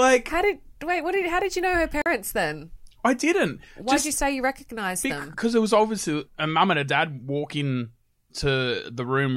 Like, how did, wait, what did, how did you know her parents then? I didn't. Why did you say you recognised them? Because it was obviously a uh, mum and a dad walk in to the room